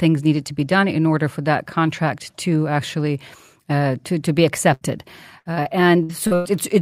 things needed to be done in order for that contract to actually uh, to, to be accepted. Uh, and so it, it's, it's